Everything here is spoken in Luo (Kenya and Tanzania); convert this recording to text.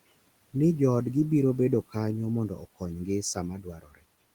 Ni joodgi biro bedo kanyo mondo okonygi sama dwarore.